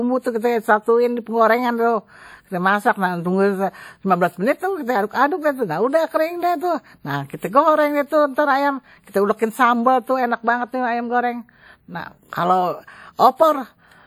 bumbu kite satuin dipenggornegan tuh, kite masak tungguin lima belas menit tuh kite aduk aduk nah udah deh tuh kering nah kite goreng deh tuh ayam, kite ulekin sambel tuh enak banget tuh ayam goreng, nah kalo opor,